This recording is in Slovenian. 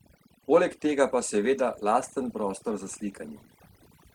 Poleg tega pa seveda lasten prostor za slikanje.